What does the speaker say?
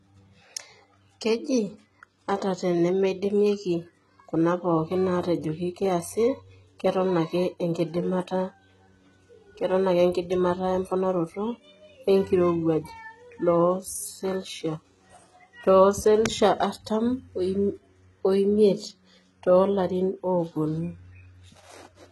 Keji ata teneidimieki kuna pookin naatejoki kiasi keton ake enkidimata emponaroto enkirowuaj too selshia artam omie toolarin oopuonu.